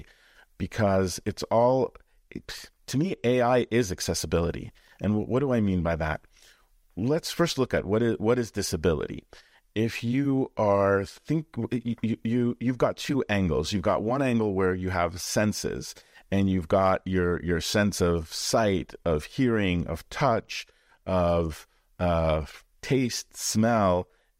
because it's all, to me, AI is accessibility. And what do I mean by that? Let's first look at what is, what is disability if you are think you, you you've got two angles you've got one angle where you have senses and you've got your your sense of sight of hearing of touch of uh, taste smell